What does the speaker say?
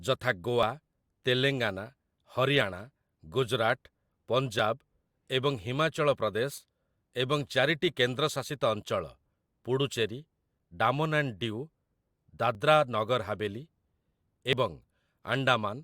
ଯଥା ଗୋଆ, ତେଲେଙ୍ଗାନା, ହରିୟାଣା, ଗୁଜରାଟ, ପଞ୍ଜାବ ଏବଂ ହିମାଚଳ ପ୍ରଦେଶ ଏବଂ ଚାରିଟି କେନ୍ଦ୍ରଶାସିତ ଅଞ୍ଚଳ ପୁଡୁଚେରୀ, ଡାମନ୍ ଆଣ୍ଡ ଡିୟୁ, ଦାଦ୍ରା ନଗର ହାବେଲି ଏବଂ ଆଣ୍ଡାମାନ